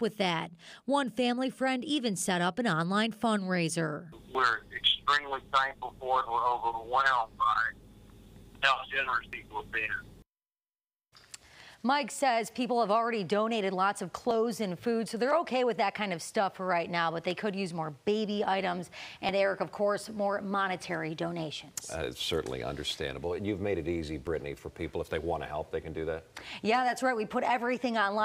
with that. One family friend even set up an online fundraiser. We're extremely thankful for it. We're overwhelmed by how generous people have been. Mike says people have already donated lots of clothes and food, so they're okay with that kind of stuff for right now, but they could use more baby items. And Eric, of course, more monetary donations. Uh, certainly understandable. And you've made it easy, Brittany, for people. If they want to help, they can do that. Yeah, that's right. We put everything online,